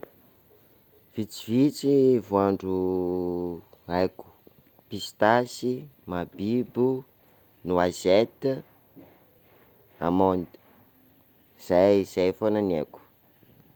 Vitsivitsy voanjo haiko: pistasy, mahabibo, noisette, amande, zay zay foana no aiko.